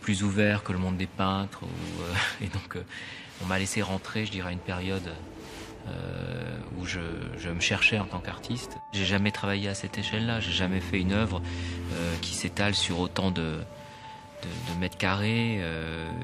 plus ouvert que le monde des peintres. Euh, et donc, euh, on m'a laissé rentrer, je dirais, à une période euh, où je, me cherchais en tant qu'artiste. J'ai jamais travaillé à cette échelle-là, j'ai jamais fait une œuvre qui s'étale sur autant de, mètres carrés